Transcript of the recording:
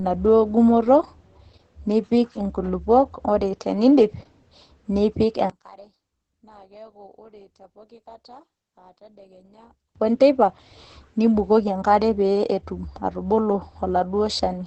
enaduo gumoto nipik nkulupuok ore tenindip nipik enkare naa keeku ore te poki kata aa tedekenya o enteipa nibukoki enkare pee etum atubulu oladuo shani.